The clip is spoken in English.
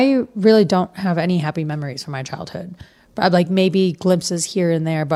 I really don't have any happy memories from my childhood. like maybe glimpses here and there, but